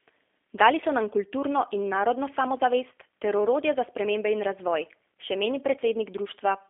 Dali so nam kulturno in narodno samozavest ter orodje za spremembe in razvoj, še meni predsednik društva